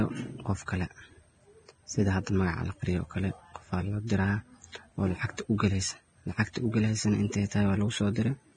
qofkale sidha hada noocan oo kale qoof aan udira oo lacagtaa u galeeso, lacagta u gaaleso na intee tehe walugosidire